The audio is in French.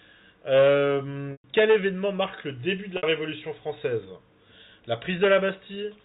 Euh, quel événement marque le début de Révolution française La prise de la Bastille,